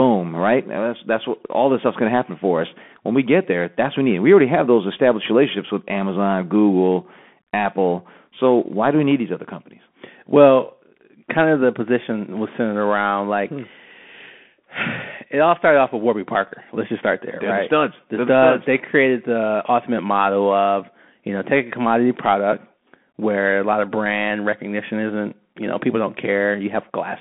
Boom, right? That's that's what all this stuff's going to happen for us when we get there. That's what we need. We already have those established relationships with Amazon, Google, Apple. So why do we need these other companies? Well, kind of the position was centered around like. Hmm. It all started off with Warby Parker. Let's just start there. they right? the studs. The, studs, the studs. They created the ultimate model of you know take a commodity product where a lot of brand recognition isn't you know people don't care you have glasses